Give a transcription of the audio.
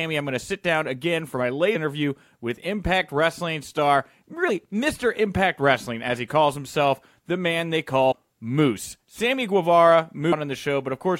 I'm going to sit down again for my latest interview with Impact Wrestling star, really Mr. Impact Wrestling, as he calls himself, the man they call Moose. Sammy Guevara, Moose, on in the show. But of course,